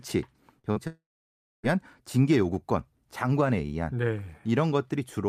설치, 경찰청장 대한 징계 요구권, 장관에 의한 네. 이런 것들이 주로